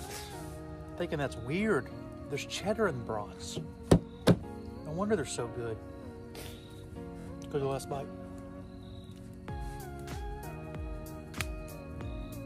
thinking that's weird. There's cheddar in the brats. No wonder they're so good. Go to the last bite.